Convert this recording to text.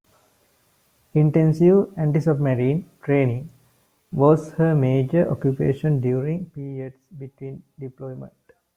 Intensive antisubmarine training was her major occupation during periods between deployment.